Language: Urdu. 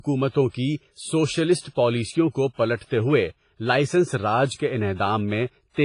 حکومتوں کی سوشلسٹ پالیسیوں کو پلٹتے ہوئے لائسنس راج کے انہدام میں